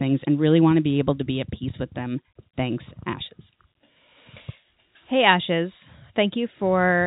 things and really want to be able to be at peace with them. Thanks, Ashes. Hey, Ashes. Thank you for